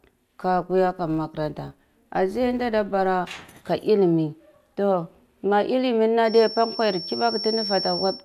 ka kura ka e makaranta ka ilimi toh ma ilima nam diya ka kwayiri kibaku thi ndi fati akwa